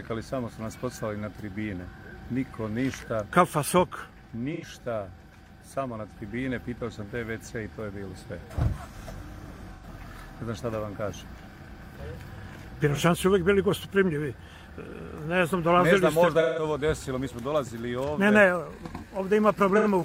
samo su nas poslali na tribine. Niko, ništa. Kafa, sok? Ništa. Samo na tribine. Pitao sam te WC i to je bilo sve. Ne znam šta da vam kažem. Piročanci su uvek bili gostoprimljivi. Ne znam, dolazili ste... Ne znam, možda ovo desilo, mi smo dolazili ovde. Ne, ne, ovde ima problema u